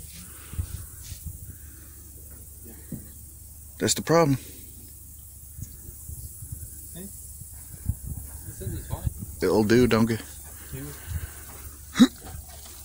That's the problem. It'll do, donkey.